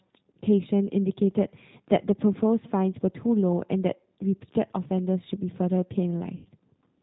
consultation indicated that the proposed fines were too low and that repeated offences should be further penalised